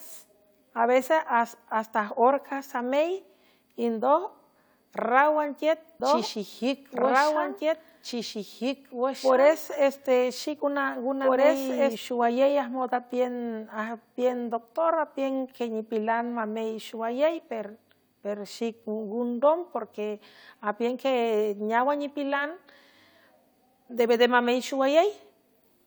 avece hasta orca samel y ndoj ráwan tiüt chixijic wüxan pores este xic ng namey xowayey ajmod apapiün doctor apiün que nipilan mamey xuwayey per xic ngan dom porque apiün que neáwan nipilan debende mamey xowayey.